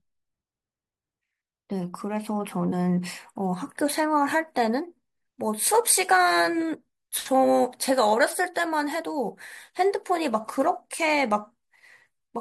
네, 그래서 저는 어, 학교 생활할 때는 뭐 수업 시간 저 제가 어렸을 때만 해도 핸드폰이 막 그렇게 막